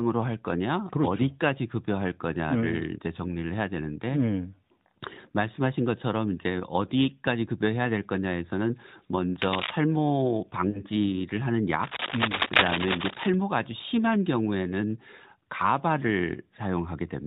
할 거냐, 그렇죠. 어디까지 급여할 거냐를 네. 이제 정리를 해야 되는데 네. 말씀하신 것처럼 이제 어디까지 급여해야 될 거냐에서는 먼저 탈모 방지를 하는 약, 음. 그 다음에 이제 탈모가 아주 심한 경우에는 가발을 사용하게 됩니다.